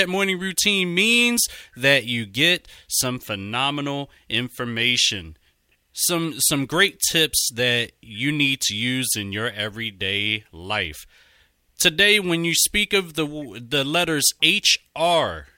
morning routine means that you get some phenomenal information some some great tips that you need to use in your everyday life today when you speak of the the letters HR,